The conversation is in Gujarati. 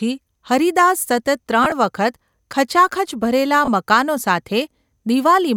હરિદાસ સતત ત્રણ વખત ખચાખચ ભરેલા મકાનો સાથે દિવાલીમાં